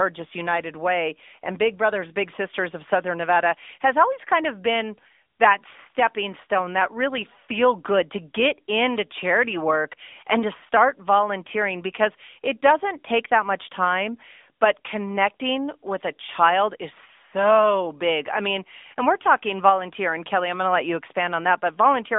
or just United Way, and Big Brothers, Big Sisters of Southern Nevada, has always kind of been that stepping stone, that really feel good to get into charity work and to start volunteering because it doesn't take that much time, but connecting with a child is so big. I mean, and we're talking volunteer, and Kelly, I'm going to let you expand on that, but volunteer